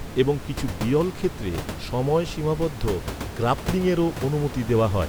এবং কিছু বিরল ক্ষেত্রে সময় সীমাবদ্ধ গ্রাপ্লিংয়েরও অনুমতি দেওয়া হয়।